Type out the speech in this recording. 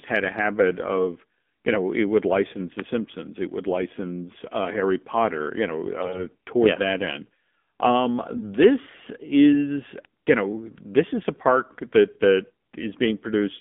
had a habit of, you know, it would license The Simpsons, it would license uh, Harry Potter, you know, uh, toward yeah. that end. Um, this is you know, this is a park that that is being produced